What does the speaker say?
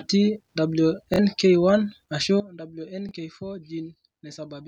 natii WNK1 Ashuu WNK4 gene naisababisha.